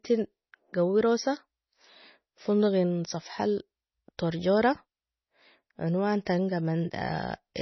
gawirosa, fondogin safhal torjora, onwantanga aman